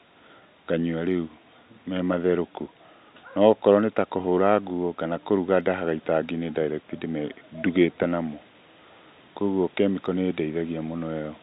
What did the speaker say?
nganyua rĩu mematherũku, no okorwo nĩ ta kũhũra nguo kana kũruga ndahaga itangi-inĩ direct ndugĩte namo. Koguo kemiko nĩ ĩndeithagia mũno ĩyo,